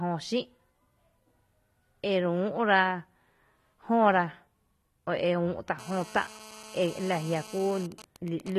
re úu’ ráa’ jörá o e úu’ ta’ jö tá’ ela jia’ kúli